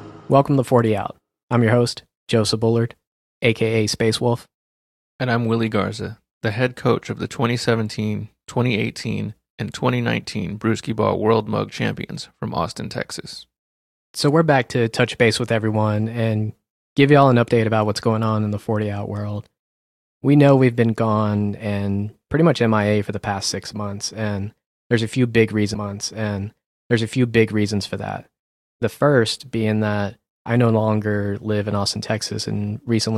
Welcome to 40 Out. I'm your host, Joseph Bullard, aka Space Wolf. And I'm Willie Garza, the head coach of the 2017, 2018, and 2019 Brewskee-Ball World Mug Champions from Austin, Texas. So we're back to touch base with everyone and give y'all an update about what's going on in the 40 Out world. We know we've been gone and pretty much MIA for the past six months, and there's a few big reasons for that. The first being that I no longer live in Austin, Texas, and recently